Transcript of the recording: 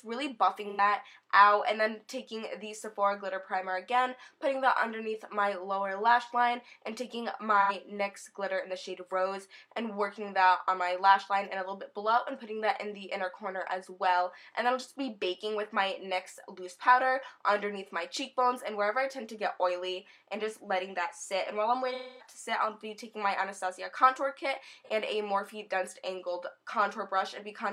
really buffing that out and then taking the Sephora glitter primer again, putting that underneath my lower lash line and taking my NYX glitter in the shade Rose and working that on my lash line and a little bit below and putting that in the inner corner as well. And then I'll just be baking with my NYX loose powder underneath my cheekbones and wherever I tend to get oily and just letting that sit. And while I'm waiting sit, I'll be taking my Anastasia contour kit and a Morphe Dense Angled contour brush and be contouring